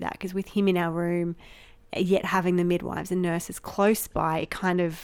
that because with him in our room, yet having the midwives and nurses close by, it kind of